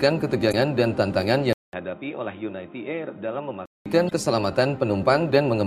ketegangan dan tantangan yang dihadapi oleh United Air dalam memastikan keselamatan penumpang dan